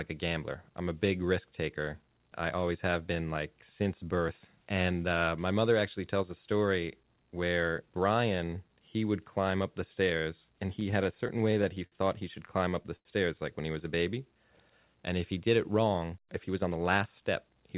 a gambler. I'm a big risk taker. I always have been like since birth. And uh, my mother actually tells a story where Brian, he would climb up the stairs, and he had a certain way that he thought he should climb up the stairs, like when he was a baby. And if he did it wrong, if he was on the last step, he